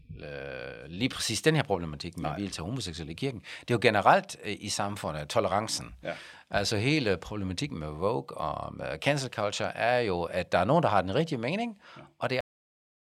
øh, lige præcis den her problematik med vil til homoseksuelle i kirken, det er jo generelt øh, i samfundet tolerancen. Ja. Altså hele problematikken med Vogue og med cancel culture er jo, at der er nogen, der har den rigtige mening, ja. og det